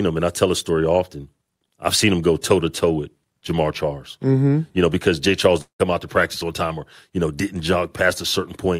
him, and I tell a story often. I've seen him go toe to toe with Jamaal Charles. Mm-hmm. You know, because Jay Charles come out to practice on time, or you know, didn't jog past a certain point.